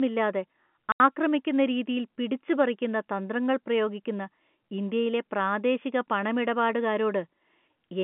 ആക്രമിക്കുന്ന രീതിയിൽ പിടിച്ച് പറിക്കുന്ന തന്ത്രങ്ങൾ പ്രയോഗിക്കുന്ന ഇന്ത്യയിലെ പ്രാദേശിക പണമിടപാടുകാരോട്